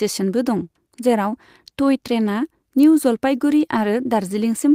स्टेशनबो दं, जेराव टय ट्रेनआ निउ जलपाईगुड़ी आरो दार्जिलिंसिम